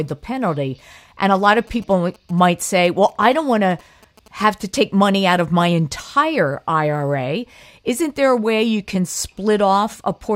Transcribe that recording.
the penalty. And a lot of people might say, well, I don't want to have to take money out of my entire IRA. Isn't there a way you can split off a portion